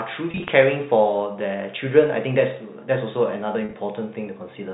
truly caring for their children I think that's that's also another important thing to consider